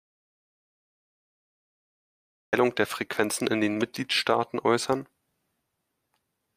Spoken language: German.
Verteilung der Frequenzen in den Mitgliedstaaten äußern?